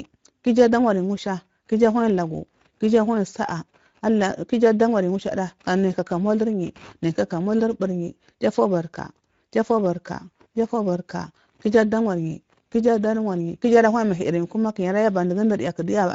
kuja aɗarwayi ugusha iju kuja anayi sa’a iju aɗawarnyi ugusha ɗa iju afubarka iju fubaarka iju afuɓarka ku iju adarwar yi ku nayi ara yaba